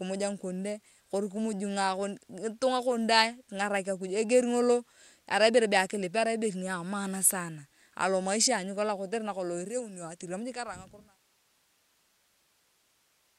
kimuja ngikon dee kingarak akuj eger ngolo arai ibere be akilip arai ibere niaaman sana alomaisha kotere nakolong ereunio atorem jik arai ngakiro na akilip akuj arai ngakiro na